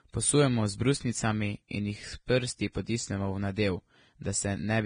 Posujemo z brusnicami in jih s prsti potisnemo v nadev, da se ne